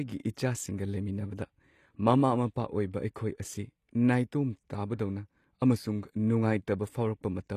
ꯏꯆꯥꯁꯤꯡꯒ ꯂꯩꯃꯤꯟꯅꯕꯗ, ꯃꯃꯥ-ꯃꯄꯥ ꯑꯣꯏꯕ ꯑꯩꯈꯣꯏ ꯑꯁꯤ ꯅꯥꯏꯇꯣꯝ ꯇꯥꯕꯗꯧꯅ ꯑꯃꯁꯨꯡ ꯅꯨꯡꯉꯥꯏꯇꯕ ꯐꯥꯎꯔꯛꯄ ꯃꯇꯝ